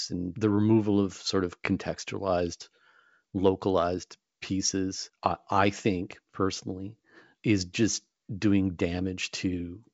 and the removal of sort of contextualized, localized pieces, I, I think personally, is just doing damage to